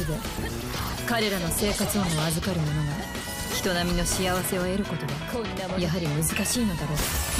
ぐ彼らの生活をも預かる者が人並みの幸せを得ることがやはり難しいのだろう